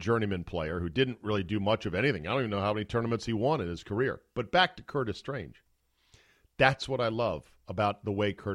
journeyman player who didn't really do much of anything. I don't even know how many tournaments he won in his career. But back to Curtis Strange. That's what I love about the way Curtis